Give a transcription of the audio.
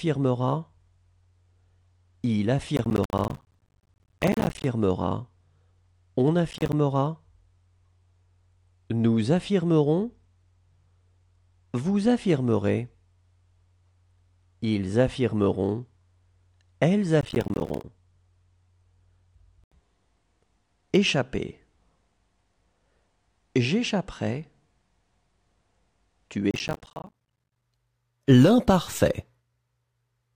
affirmeras. Il affirmera. Elle affirmera. On affirmera. Nous affirmerons. Vous affirmerez. Ils affirmeront. Elles affirmeront. Échapper. J'échapperai. Tu échapperas. L'imparfait.